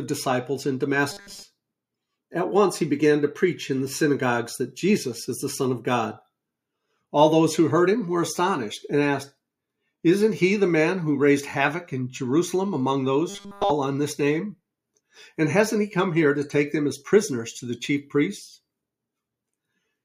disciples in Damascus. At once he began to preach in the synagogues that Jesus is the Son of God. All those who heard him were astonished and asked, isn't he the man who raised havoc in Jerusalem among those who call on this name? And hasn't he come here to take them as prisoners to the chief priests?